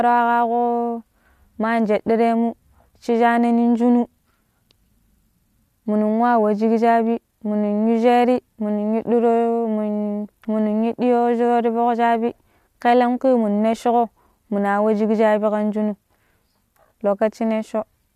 wara ƙaƙu ma an jediremu sha shana nin junu munu wạ wa shiƙ shaɓi munun yu sheri munu yidiro mun-munu yidiyo ti foƙ shaɓi ƙaelenƙu mun necchọ muna wa shiƙ shabbi ƙan shinu lokaci necchọ